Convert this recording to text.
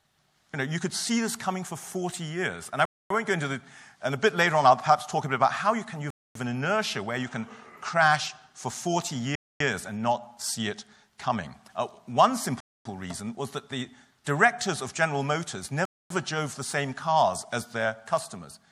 You know, you could see this coming for 40 years. And I won't go into the, and a bit later on, I'll perhaps talk a bit about how you can, you have an inertia where you can crash for 40 years and not see it coming. Uh, one simple reason was that the directors of General Motors never drove the same cars as their customers.